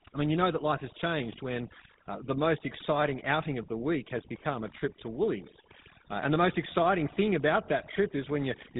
I mean, you know that life has changed when uh, the most exciting outing of the week has become a trip to Woolies. Uh, and the most exciting thing about that trip is when you, you